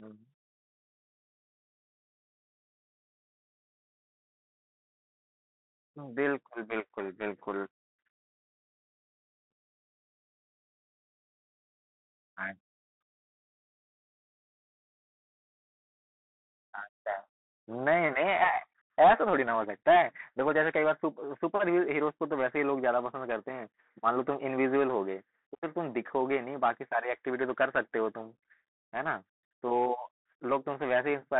हम्म, बिल्कुल बिल्कुल बिल्कुल अच्छा नहीं नहीं ऐ- ऐसा थोड़ी ना हो सकता है देखो जैसे कई बार सुप, सुपर हीरोज को तो वैसे ही लोग ज्यादा पसंद करते हैं मान लो तुम इनविजिबल हो गए तो फिर तुम दिखोगे नहीं बाकी सारी एक्टिविटी तो कर सकते हो तुम है ना तो लोग तुमसे वैसे ही इंस्पायर